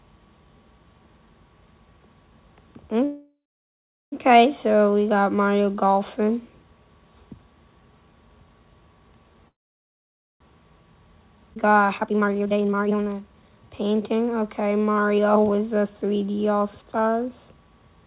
Okay, so we got Mario golfing. got Happy Mario Day and Mario and painting. Okay, Mario was the 3D All-Stars.